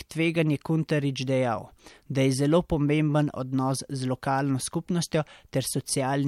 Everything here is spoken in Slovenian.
tveganj je Kuntarič dejal, da je zelo pomemben odnos z lokalno skupnostjo ter socialni